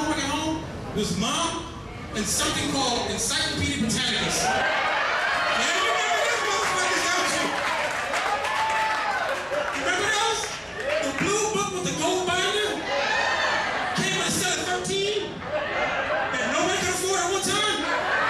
homework at home was mom and something called Encyclopedia Britannicas.